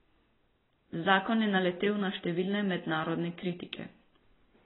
Zakon je naletel na številne mednarodne kritike.